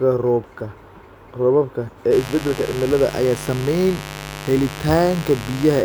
roobabka ee isbeddelka cimilada ayaa saameeya helitaanka biyaha